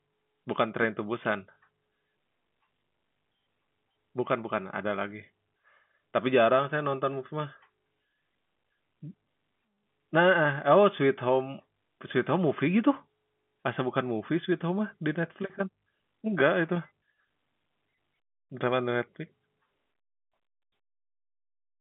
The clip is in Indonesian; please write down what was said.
Bukan Tren to Busan. Bukan, bukan. Ada lagi. Tapi jarang saya nonton movie mah. Nah, ah, oh Sweet Home Sweet Home movie gitu. Asa bukan movie Sweet Home mah di Netflix kan? Enggak itu. Drama di Netflix.